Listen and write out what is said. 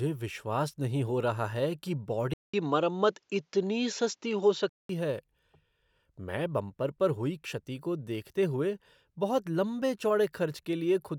विश्वास नहीं हो रहा है कि बॉडी की मरम्मत इतनी सस्ती हो सकती है! मैं बंपर पर हुई क्षति को देखते हुए बहुत लंबे चौड़े खर्च के लिए खुद